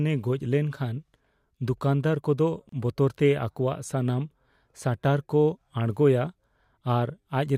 ᱮ ᱜᱚᱡ ᱞᱮᱱ ᱠᱷᱟᱱ ᱫᱚᱠᱟᱱᱫᱟᱨ ᱠᱚᱫᱚ ᱵᱚᱛᱚᱨ ᱛᱮ ᱟᱠᱚᱣᱟᱜ ᱥᱟᱱᱟᱢ ᱥᱟᱴᱟᱨ ᱠᱚ ᱟᱲᱜᱳᱭᱟ ᱟᱨ ᱟᱡᱨᱮᱱ